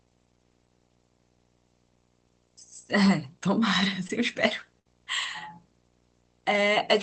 É, tomara, assim eu espero. É, é